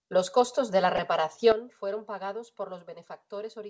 Los costos de la reparación fueron pagados por los benefactores originales.